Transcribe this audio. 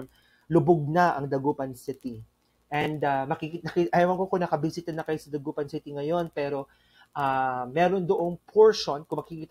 lubog na ang Dagupan City. And uh, ah, makikita, ayaw ko kung nakabisita na kayo sa Dagupan City ngayon, pero uh, meron doong portion, kung makikita